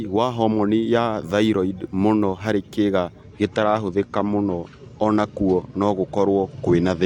wa homoni ya thyroid muno harĩ kĩga gĩtarahũthĩka mũno, onakuo nogũkorwo kwĩ